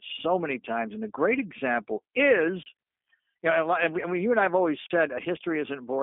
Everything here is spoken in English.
so many times. And a great example is you know, and, I mean, you and I have always said uh, history isn't boring.